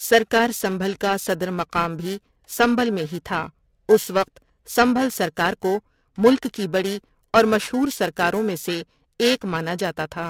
سرکار سنبھل کا صدر مقام بھی سنبھل میں ہی تھا اُس وقت سنبھل سرکار کو ملک کی بڑی اور مشہور سرکاروں میں سے ایک مانا جاتا تھا